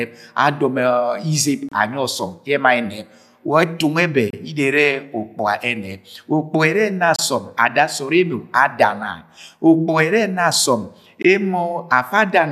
Adọmọ izep anyi ọsọm nyẹ ẹma ẹnẹb. Wa ẹtu nwẹ jẹ idoronirẹ ukpuga ẹnẹb. Ukpuga ẹre ena asọm ada sọọd emo adana. Ukpuga ẹrẹ ẹna asọm ada